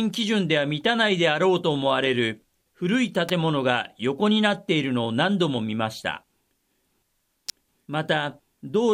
基準では満たないであろうと思われる古い建物が横になっているのを何度も見ました。また、道